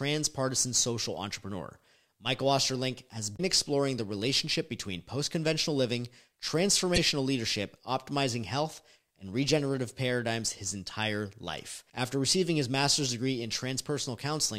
transpartisan social entrepreneur. Michael Ostrolenk has been exploring the relationship between post conventional living, transformational leadership, optimizing health, and regenerative paradigms his entire life. After receiving his master's degree in transpersonal counseling